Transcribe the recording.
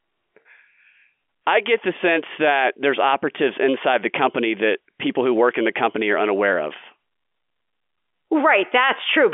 I get the sense that there's operatives inside the company that people who work in the company are unaware of. Right, that's true.